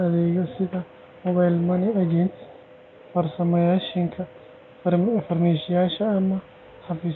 adeegyo sida mobile money agents, farmashiyaasha ama xafiisyada